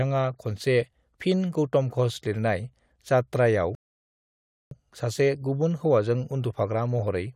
बिथाङा खनसे फिन गौतम घोष लिरनाय यात्रायाव सासे गुबुन हौवाजों उन्दुफाग्रा महरै